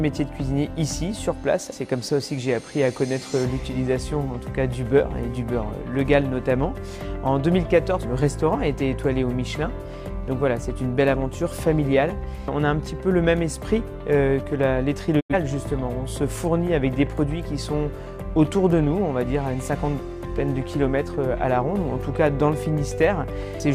métier de cuisinier ici, sur place. C'est comme ça aussi que j'ai appris à connaître l'utilisation, en tout cas, du beurre, et du beurre légal notamment. En 2014, le restaurant a été étoilé au Michelin. Donc voilà, c'est une belle aventure familiale. On a un petit peu le même esprit euh, que la laiterie légale, justement. On se fournit avec des produits qui sont autour de nous, on va dire à une cinquantaine de kilomètres euh, à la ronde, en tout cas dans le Finistère. C'est